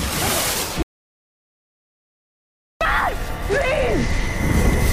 Please!